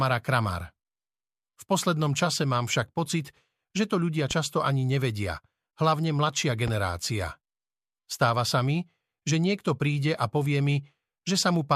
Kramár. V poslednom čase mám však pocit, že to ľudia často ani nevedia, hlavne mladšia generácia. Stáva sa mi, že niekto príde a povie mi, že sa mu